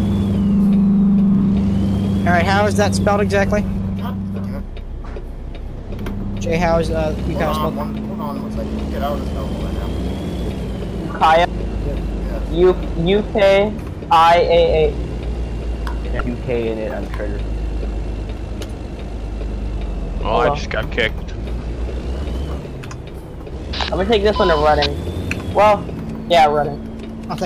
All right, how is that spelled exactly? Jay, how is uh, you guys spelled? Hold on, Get out of this right now. Kaya. U U K I A A. It UK in it. I'm sure. Oh, I just got kicked. I'm gonna take this one to running. Well, yeah, running. I'll take